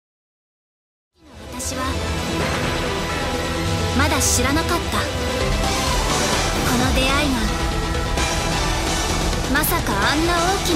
私はまだ知らなかったこの出会いがまさかあんな大き